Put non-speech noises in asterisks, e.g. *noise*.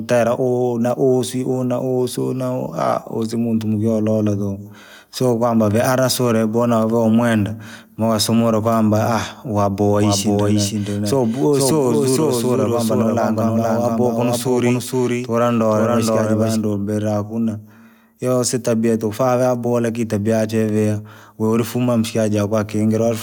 Wotela uuna uusi uuna uusuna *hesitation* usi muntu muyololo jii. Sio kwamba vii asule boa navo mwenda, mosumula kwamba *hesitation* waboa isinde vee, sobo sozura usura kwamba nolanga kwamba wabo kunusuri. Tulanda na vashikaji vandu bila kune, yoosi itabia tofa vyabole kitabia jee via, volifuma mshikaji akakwingira